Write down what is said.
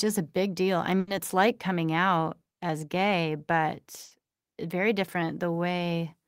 is a big deal. I mean, it's like coming out as gay, but very different. The way